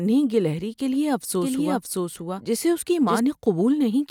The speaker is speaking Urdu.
ننھی گلہری کے لیے افسوس ہوا جسے اس کی ماں نے قبول نہیں